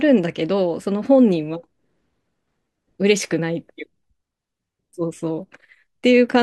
るんだけど、その本人は嬉しくないっていう、そうそう、っていう感